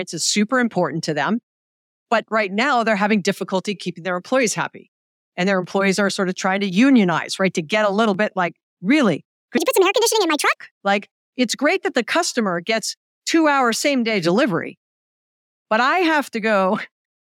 is super important to them. But right now, they're having difficulty keeping their employees happy. And their mm-hmm. employees are sort of trying to unionize, right? To get a little bit like, really, could you put some air conditioning in my truck? Like, it's great that the customer gets two hour same day delivery, but I have to go